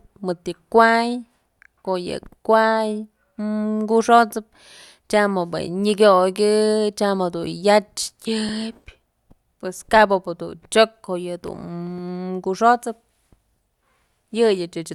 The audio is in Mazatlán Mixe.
mëd yë kuay ko'o yë kuay kuxot'sëp tyam ob yë nyakyokyë tyam jadun yach tyëp pues kap ob dun chyok ko'o yëdun koxot'sëp yëyëch ëch